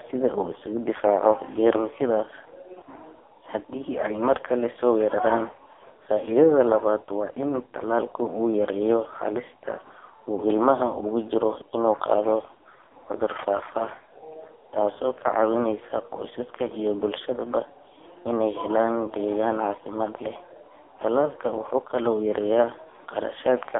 sida uu isaga difaaco jeermisyadaas haddii ay mar kale soo weeraraan. Faa’iidada labaad waa in tallaalku uu yareeyo halista uu ilmuhu ugu jiro inuu qaado cudur faafa, taasoo ka caawinaysa qoysaska iyo bulshadaba inay helaan deegaan caafimaad leh. Tallaalka wuxuu kaloo yareeyaa kharashaadka